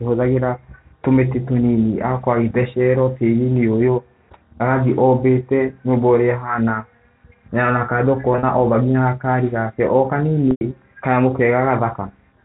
akĩhũthagĩra tũmĩtĩ tũnini. Agakorwo o agĩthecerera tĩri-inĩ ũyũ, agathiĩ ombĩte nyũmba ũrĩa ĩhana, na kando ũkona omba kinya gakari gake, o kanini kanyamũ kega gathaka.